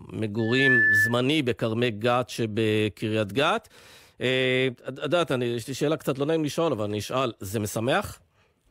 מגורים זמני בכרמי גת שבקריית גת. את יודעת, יש לי שאלה קצת לא נעים לשאול, אבל אני אשאל, זה משמח?